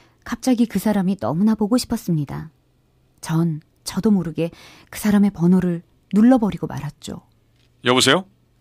갑자기 그 사람이 너무나 보고 싶었습니다. 전 저도 모르게 그 사람의 번호를 눌러버리고 말았죠. 여보세요?